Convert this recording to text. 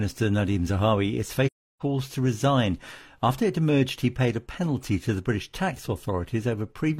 minister Nadhim Zahawi is facing calls to resign after it emerged he paid a penalty to the British tax authorities over previously